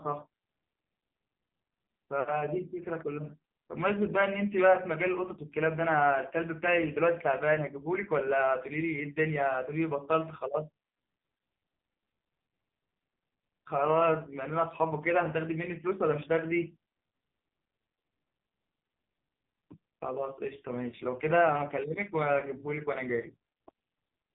صح فدي الفكره كلها بمناسبه بقى ان انت بقى في مجال القطط والكلاب ده انا الكلب بتاعي دلوقتي تعبان هجيبهولك ولا تقولي لي ايه الدنيا تقولي لي بطلت خلاص خلاص بما اننا اصحاب وكده هتاخدي مني فلوس ولا مش هتاخدي خلاص قشطه ماشي لو كده هكلمك واجيبهولك وانا جاي